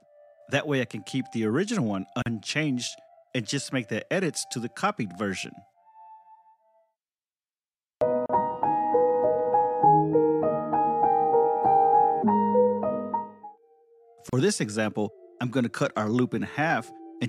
That way I can keep the original one unchanged and just make the edits to the copied version. For this example, I'm going to cut our loop in half and